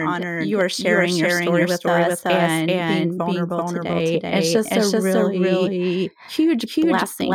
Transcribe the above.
honored you are sharing your story with us and being vulnerable today. It's just a really huge